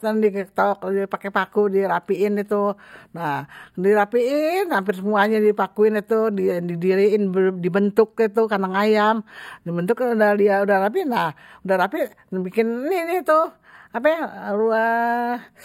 diketok, pake paku dirapiin deh tuh dirapiin ampe semuanye dipakuin deh tuh didiriin dibentuk deh tuh kendang ayam, dibentuk udah rapi bikin inian deh tuh. ape